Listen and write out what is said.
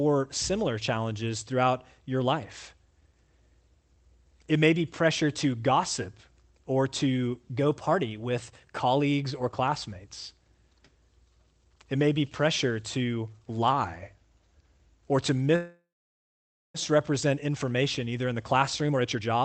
or similar challenges throughout your life. It may be pressure to gossip or to go party with colleagues or classmates. It may be pressure to lie or to misrepresent information either in the classroom or at your job